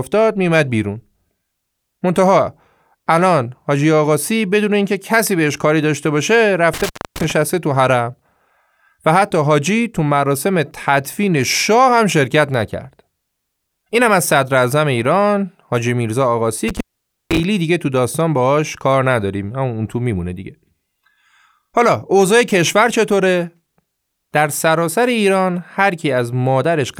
میافتاد میمد بیرون منتها الان حاجی آقاسی بدون اینکه کسی بهش کاری داشته باشه رفته نشسته تو حرم و حتی حاجی تو مراسم تدفین شاه هم شرکت نکرد. اینم از صدر اعظم ایران حاجی میرزا آقاسی خیلی دیگه تو داستان باهاش کار نداریم اما اون تو میمونه دیگه. حالا اوضاع کشور چطوره؟ در سراسر ایران هر کی از مادرش